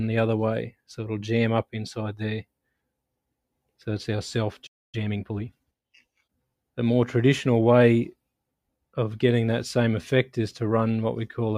the other way so it'll jam up inside there so it's our self jamming pulley the more traditional way of getting that same effect is to run what we call